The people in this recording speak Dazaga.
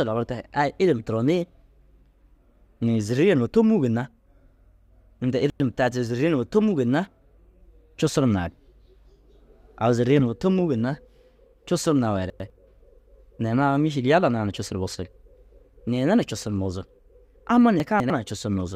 labar tayi. Ai ilim turonii inii zîrriye numa tômuu ginna inta ilim tayi tiisoo zûriye numa tômuu ginna cusu ru naag. Au zûriye numa tômuu ginna cusu ru naweere neene au mîšil yala na cusu ru busugi. Neene na cusu ru nuuzug. Amma neene kaana cusun nuuzug.